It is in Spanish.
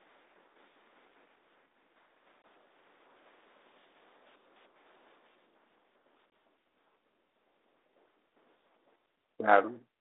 claro.